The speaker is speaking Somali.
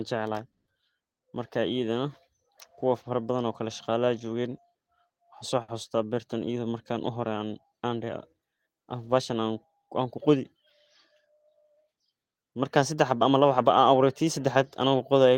laga helaa hilib mida kowaad waa daqtarka dadka sacideyni haayo midka labaad waxaa waye sida wax loo baro sida cashirada